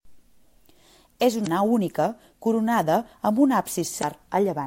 És nau única coronada amb un absis a llevant.